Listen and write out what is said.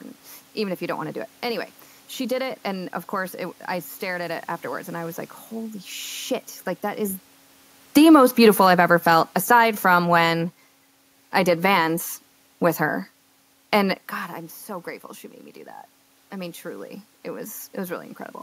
even if you don't want to do it anyway she did it and of course it, i stared at it afterwards and i was like holy shit like that is the most beautiful i've ever felt aside from when i did vans with her and god i'm so grateful she made me do that i mean truly it was it was really incredible